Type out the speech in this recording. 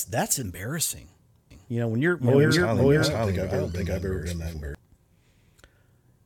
that's embarrassing. You know, when you're when oh, it was highly. I don't think I've ever been that embarrassed before.